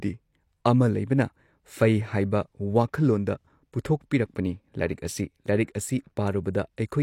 ꯑꯃ ꯂꯩꯕꯅ ꯐꯩ ꯍꯥꯏꯕ ꯋꯥꯈꯜꯂꯣꯟꯗ ꯄꯨꯊꯣꯛꯄꯤꯔꯛꯄꯅꯤ ꯂꯥꯏꯔꯤꯛ ꯑꯁꯤ ꯂꯥꯏꯔꯤꯛ ꯑꯁꯤ ꯄꯥꯔꯨꯕꯗ ꯑꯩꯈꯣꯏꯒꯤ